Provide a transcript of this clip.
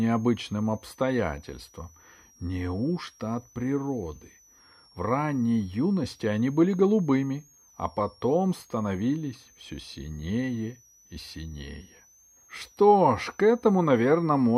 необычным обстоятельством. Неужто от природы? В ранней юности они были голубыми, а потом становились все синее и синее. Что ж, к этому, наверное,